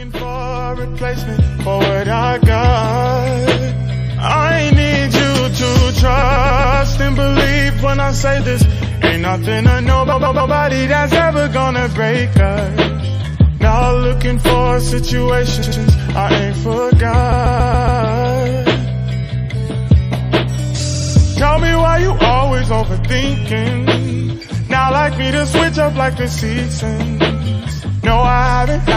for a replacement for what I got. I need you to trust and believe when I say this. Ain't nothing or nobody that's ever gonna break us. Not looking for situations I ain't forgot. Tell me why you always overthinking. Now like me to switch up like the seasons. No, I haven't